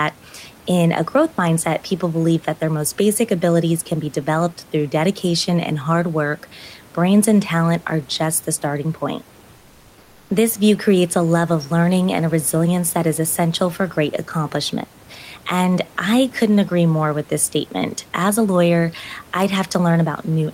that in a growth mindset, people believe that their most basic abilities can be developed through dedication and hard work. Brains and talent are just the starting point. This view creates a love of learning and a resilience that is essential for great accomplishment. And I couldn't agree more with this statement. As a lawyer, I'd have to learn about new